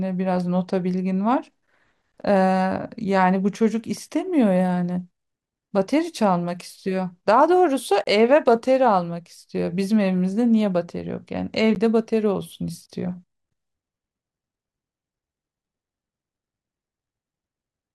yine biraz nota bilgin var. Ee, yani bu çocuk istemiyor yani. Bateri çalmak istiyor. Daha doğrusu eve bateri almak istiyor. Bizim evimizde niye bateri yok? Yani evde bateri olsun istiyor.